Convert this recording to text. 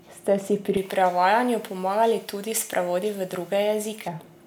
Ste si pri prevajanju pomagali tudi s prevodi v druge jezike?